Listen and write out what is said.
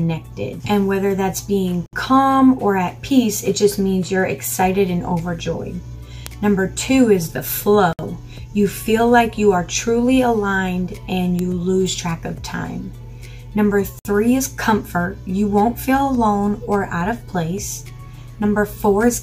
connected? And whether that's being calm or at peace, it just means you're excited and overjoyed. Number two is the flow. You feel like you are truly aligned and you lose track of time. Number three is comfort. You won't feel alone or out of place. Number four is